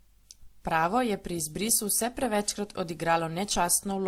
Pravo je pri izbrisu vse prevečkrat odigralo nečastno